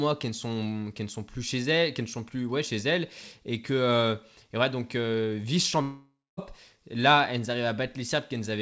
mois qu'elles sont, qu'elles sont plus chez elles, qu'elles sont plus ouais, chez elles. Et que, euh, et voilà, donc vice-championne là, elles arrivent à battre les Serbes qu'elles